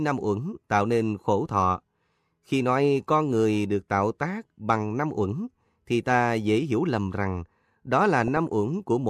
năm uẩn tạo nên khổ thọ. Khi nói con người được tạo tác bằng năm uẩn, thì ta dễ hiểu lầm rằng đó là năm uẩn của mỗi